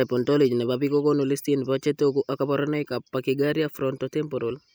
ontology nebo biik kokoonu listini bo chetogu ak kaborunoik ab Parchygyria frontotemporal